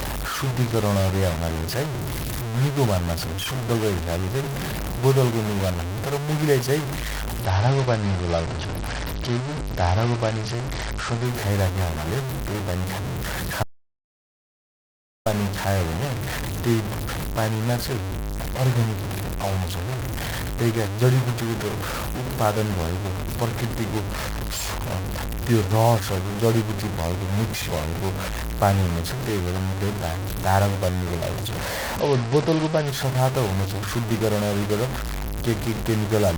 शुद्धिकरण हुनाले चाइ निको मान्ना छन् । शुद्धका हिसाबले बोतलको निको मान्ना छन् । तर, मुखीलाइ चाइ धाराको पानी निगो लाग्दो छ । केइकी धाराको पानी चाइ सधैँ खाइराख्या हुनाले तेइ पानी खान् खान पानी खायो भने तेइ पानीमा चै अर्गानिक आउनो छ । तेइका जणिबुटीबाट उत्पादन भएको प्रकृतिको अँ रसहरु जणिबुटी भएको मिक्स भएको पानी हुनोछ । तेइ भएर मुखीलाई धा धाराको पानी निगो लाग्दोछ । अब बोतलको पानी सफा त हुनो छ । शुद्धिकरण अरिकन केके केमिकल